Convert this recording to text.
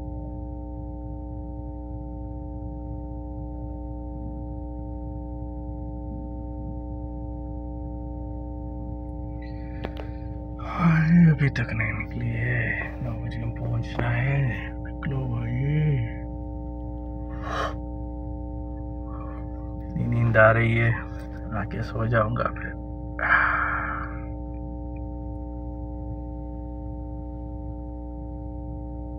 अभी तक नहीं निकली है नौ बजे हम पहुंचना है निकलो भाई नींद आ रही है आके सो जाऊंगा फिर